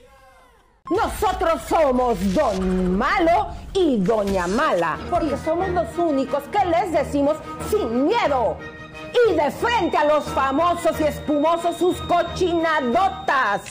Nosotros somos Don Malo y Doña Mala, porque somos los únicos que les decimos sin miedo y de frente a los famosos y espumosos sus cochinadotas.